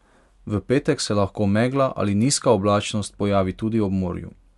V petek se lahko megla ali nizka oblačnost pojavi tudi ob morju.